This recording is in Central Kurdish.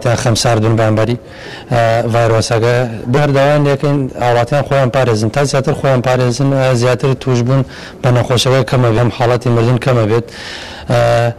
وڵاتیان خەمساردون بەرامبەری ڤایرۆسەکە بۆ هەرداوان یەکەین ئاڵاتیان خۆیان پارێزن تا زیاتر خۆیان پارێزن زیاتر توشبوون بە نەخۆشەوەی کەمە هەم حاڵەتی مردن کەمە بێت